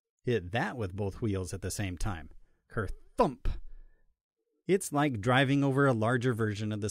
Hit that with both wheels at the same time. Ker thump! It's like driving over a larger version of the